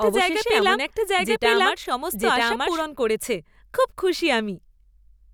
অবশেষে এমন একটা জায়গা পেলাম যেটা আমার সমস্ত আশা পূরণ করেছে, খুব খুশি আমি।